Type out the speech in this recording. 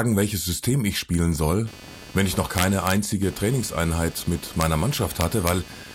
welches System ich spielen soll, wenn ich noch keine einzige Trainingseinheit mit meiner Mannschaft hatte, weil